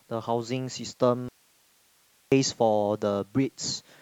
the housing system place for the Brits